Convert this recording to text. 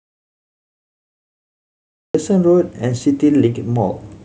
Anderson Road and CityLink Mall